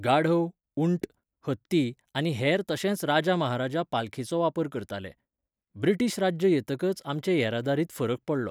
गाढव, ऊंट, हत्ती आनी हेर तशेंच राजा महाराजा पालखेचो वापर करताले. ब्रिटिश राज्य येतकच आमचे येरादारींत फरक पडलो